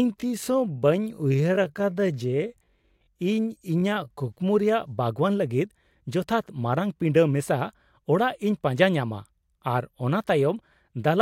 ᱛᱤᱥᱦᱚᱸ ᱵᱟᱹᱧ ᱩᱭᱦᱟᱹᱨ ᱟᱠᱟᱫᱟ ᱡᱮ ᱤᱧ ᱤᱧᱟᱹᱜ ᱠᱩᱠᱢᱩ ᱨᱮᱭᱟᱜ ᱵᱟᱜᱣᱟᱱ ᱞᱟᱹᱜᱤᱫ ᱡᱚᱛᱷᱟᱛ ᱢᱟᱨᱟᱝ ᱯᱤᱸᱰᱟ ᱢᱮᱥᱟ ᱚᱲᱟᱜ ᱤᱧ ᱯᱟᱸᱡᱟ ᱧᱟᱢᱟ, ᱟᱨ ᱚᱱᱟ ᱛᱟᱭᱚᱢ ᱫᱟᱞᱟᱞ